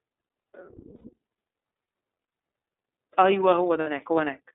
ايوه هو ده هناك هو هناك